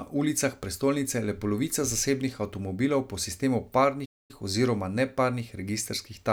ulicah prestolnice le polovica zasebnih avtomobilov po sistemu parnih oziroma neparnih registrskih